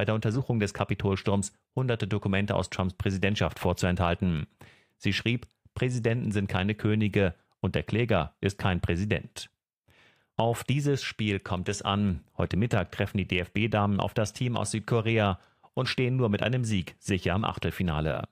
der Untersuchung des Kapitolsturms hunderte Dokumente aus Trumps Präsidentschaft vorzuenthalten. Sie schrieb, Präsidenten sind keine Könige und der Kläger ist kein Präsident. Auf dieses Spiel kommt es an. Heute Mittag treffen die DFB-Damen auf das Team aus Südkorea und stehen nur mit einem Sieg sicher im Achtelfinale.